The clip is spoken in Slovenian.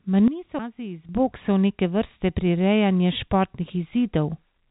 Mar niso ukazi iz boksov neke vrste prirejanje športnih izidov?